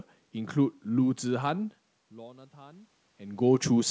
include Loo Zihan Lorna Tan and Goh Choo